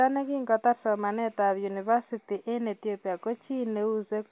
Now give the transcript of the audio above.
ne kiimkotar somanet ab univasiti eng ethiopia koo chii ne useii